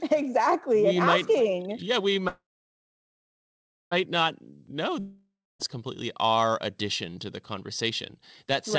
exactly we might, asking yeah we might not know completely our addition to the conversation that